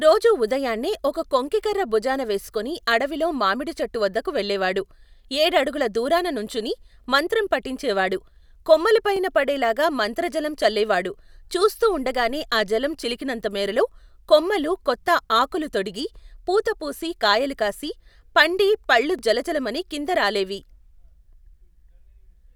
రోజూ ఉదయాన్నే ఒక కొంకికర్ర బుజాన వేసుకొని అడవిలో మామిడి చెట్టువద్దకు వెళ్ళేవాడు, ఏడడుగుల దూరాన నుంచుని మంత్రం పఠించేవాడు, కొమ్మలపైన పడే లాగా మంత్రజలం చల్లేవాడు చూస్తూ వుండగానే ఆ జలం చిలికినంతమేరలో కొమ్మలు కొత్త ఆకులు తొడిగి పూత పూసి కాయలు కాసి పండి పళ్ళు జలజలమని కింద రాలేవి.